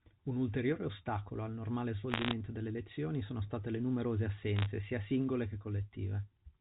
Un ulteriore ostacolo al normale svolgimento delle lezioni sono state le numerose assenze sia singole che collettive.